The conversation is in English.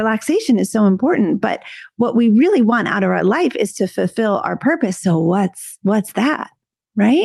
relaxation is so important, but what we really want out of our life is to fulfill our purpose. So what's, what's that? Right?